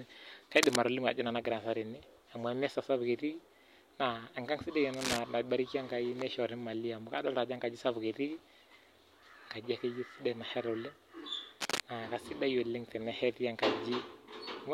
kaidimbatolimu ajo kanyio nagira aasa tene na enkang sapuk ena naishoo mali amu adolta ajo enkaji akeyie nasheta esidai na kesidai oleng enesheti enkaji amu